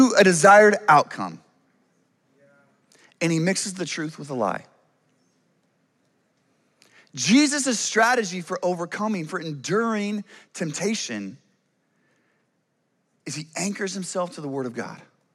a desired outcome. And he mixes the truth with a lie. Jesus' strategy for overcoming, for enduring temptation, is he anchors himself to the Word of God.